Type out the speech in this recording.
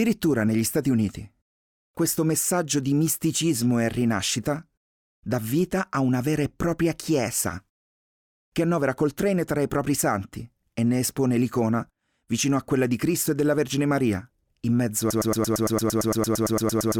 Addirittura negli Stati Uniti. Questo messaggio di misticismo e rinascita dà vita a una vera e propria chiesa, che annovera Coltrane tra i propri santi e ne espone l'icona vicino a quella di Cristo e della Vergine Maria, in mezzo accese.